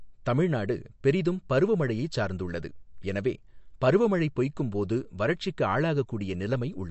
தமிழ்நாடு பெரிதும் பருவமழையை சார்ந்துள்ளது, எனவே பருவமழை பொய்க்கும் போது வறட்சிக்கு ஆளாகக்கூடிய நிலைமை